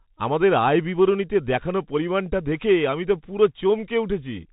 আমাদের আয় বিবরণীতে দেখানো পরিমাণটা দেখে আমি তো পুরো চমকে উঠেছি!